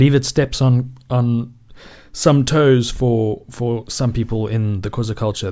it steps on on some toes for for some people in the Xhosa culture.